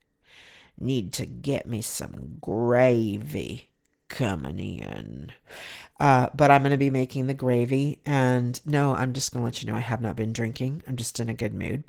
Need to get me some gravy coming in. Uh, but I'm going to be making the gravy. And no, I'm just going to let you know I have not been drinking. I'm just in a good mood,